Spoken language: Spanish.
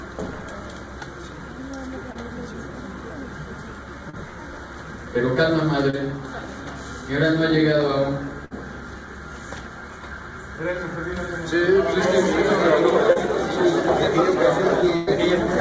Pero calma, madre. que ahora no ha llegado aún.